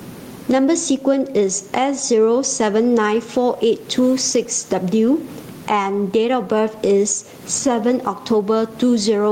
Number sequence IS S Zero seven nine four eight two six W and Date of birth IS seven October two Zero